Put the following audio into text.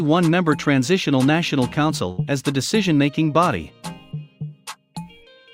81 member Transitional National Council as the decision making body.